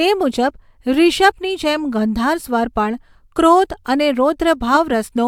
તે મુજબ ૠષભની જેમ ગંધાર સ્વર પણ ક્રોધ અને રૌદ્ર ભાવ રસનો